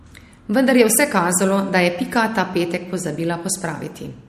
Vendar je vse kazalo, da je Pika ta petek pozabila pospraviti.